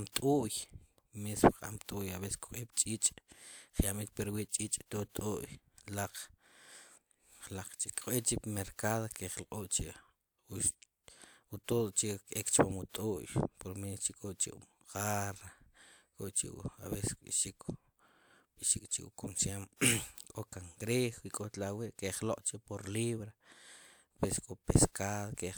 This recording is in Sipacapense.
t'uy, mismo k'am t'uy a veces kuj eek pch'ich', qyab'ik pir wi' ch'ich' todo t'uy, laq, qlaq chi', kuj eek chi' p mercado keq lq'uul chi', wu todo chi', k eek chpom wu t'uy, por lo menos chi' k'o chi' mojarra, k'o chi' wu a veces kb'i'xik, kb'ixik chi' wu comida como se llama, k'o cangrejo ik'o tlawi' qlooq' chi' por libra, a veces k'o pescado keq